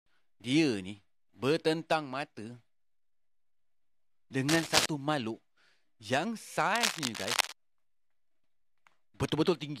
dia ni bertentang mata dengan satu makhluk yang saiznya guys betul-betul tinggi.